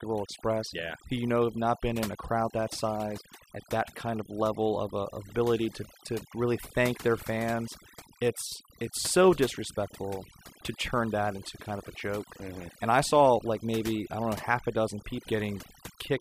and Roll Express, yeah, who you know have not been in a crowd that size at that kind of level of, uh, of ability to to really thank their fans. It's it's so disrespectful to turn that into kind of a joke. Mm-hmm. And I saw like maybe I don't know half a dozen people getting kicked